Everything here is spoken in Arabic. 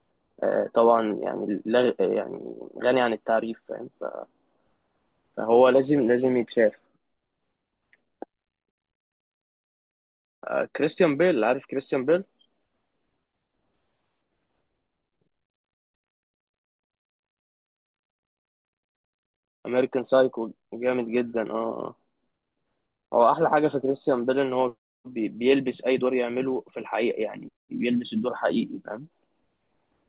آه، طبعا يعني لا يعني غني عن التعريف فاهم فهو لازم لازم يتشاف آه، كريستيان بيل عارف كريستيان بيل امريكان سايكو جامد جدا اه آه. هو احلى حاجه في كريستيان بيل ان هو بي- بيلبس اي دور يعمله في الحقيقه يعني بيلبس الدور حقيقي فاهم